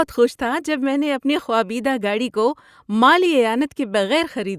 خوش تھا جب میں نے اپنے خوابیدہ گاڑی کو مالی اعانت کے بغیر خرید